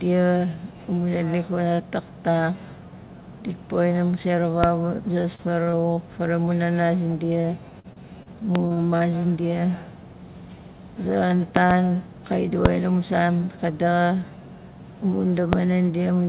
dia amu naalik wana taktak dit poxin a zera mu famuzas farauwak fara mu nana zindia mu mama zindia a zonon tan kait di woxin amu san ka daxa mun damana dia mun